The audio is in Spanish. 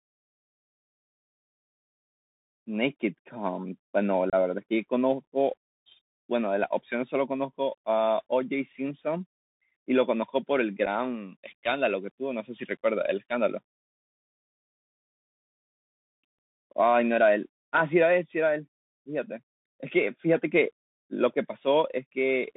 Naked Gun Bueno, la verdad es que conozco, bueno, de las opciones solo conozco a O.J. Simpson y lo conozco por el gran escándalo que tuvo. No sé si recuerda el escándalo. Ay, no era él. Ah, sí era él, sí era él. Fíjate. Es que fíjate que lo que pasó es que